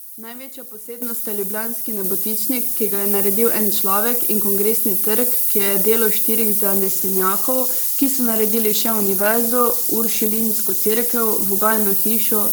Največja posebnost sta ljubljanski Nebotičnik, ki ga je naredil en človek, in Kongresni trg, ki je delo štirih zanesenjakov, ki so naredili še Univerzo, uršulinsko cerkev, vogalno hišo,